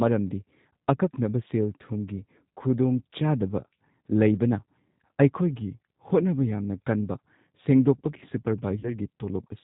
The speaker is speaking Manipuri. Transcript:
ꯃꯔꯝꯗꯤ ꯑꯀꯛꯅꯕ ꯁꯦꯜ-ꯊꯨꯝꯒꯤ ꯈꯨꯗꯣꯡꯆꯥꯗꯕ ꯂꯩꯕꯅ ꯑꯩꯈꯣꯏꯒꯤ ꯍꯣꯠꯅꯕ ꯌꯥꯝꯅ ꯀꯟꯕ ꯁꯦꯡꯗꯣꯛꯄꯒꯤ ꯁꯨꯄꯔꯚꯥꯏꯖꯔꯒꯤ ꯇꯣꯂꯣꯞ